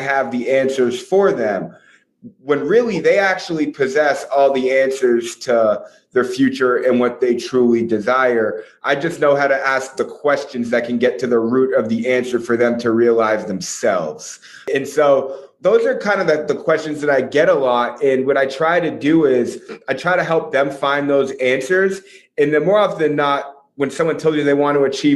have the answers for them when really they actually possess all the answers to their future and what they truly desire. I just know how to ask the questions that can get to the root of the answer for them to realize themselves. And so those are kind of the, the, questions that I get a lot. And what I try to do is I try to help them find those answers. And then more often than not, when someone tells you they want to achieve